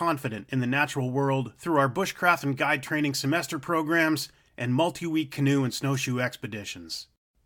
confident in the natural world through our bushcraft and guide training semester programs and multi week canoe and snowshoe expeditions.